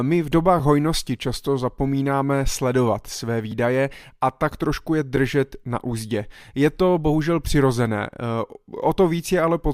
my v dobách hojnosti často zapomínáme sledovat své výdaje a tak trošku je držet na úzdě. Je to bohužel přirozené. Eh, o to víc je ale